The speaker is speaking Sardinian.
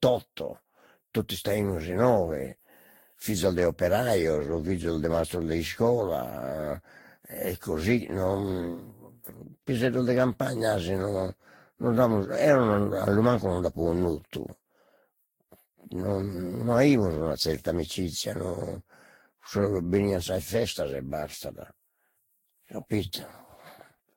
sett'otto, totu istaimus inoghe fizos de operaios fizos de mastros de iscola, e e così piseddos de campagna 'asi no nond'amus eo allumancu nond'apo connotu, no aimus una zelta amicizia no sos, benian sas festas e bastada capito.